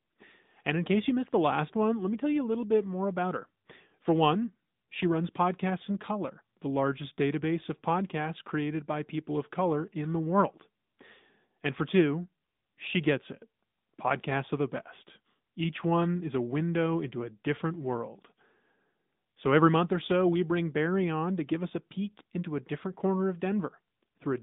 And in case you missed the last one, let me tell you a little bit more about her. For one, she runs Podcasts in Color, the largest database of podcasts created by people of color in the world. And for two, she gets it. Podcasts are the best. Each one is a window into a different world. So every month or so, we bring Barry on to give us a peek into a different corner of Denver through a